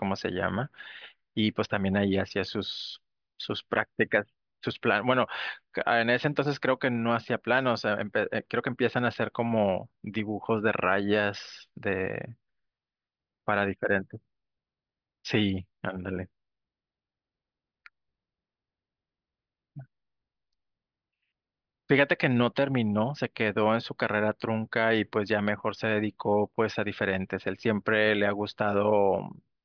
cómo se llama, y pues también ahí hacía sus, sus prácticas, sus planos. Bueno, ca- en ese entonces creo que no hacía planos, eh, empe- eh, creo que empiezan a hacer como dibujos de rayas de, para diferentes. Sí, ándale. Fíjate que no terminó, se quedó en su carrera trunca y pues ya mejor se dedicó pues a diferentes. Él siempre le ha gustado